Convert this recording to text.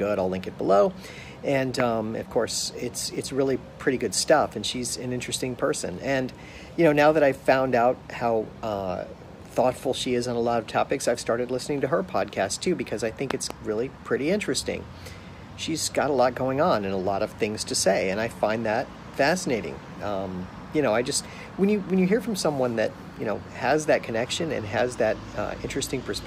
good. I'll link it below. And um, of course, it's it's really pretty good stuff. And she's an interesting person. And you know now that I've found out how. Uh, thoughtful she is on a lot of topics, I've started listening to her podcast too because I think it's really pretty interesting. She's got a lot going on and a lot of things to say, and I find that fascinating. Um, you know, I just when you when you hear from someone that you know has that connection and has that uh, interesting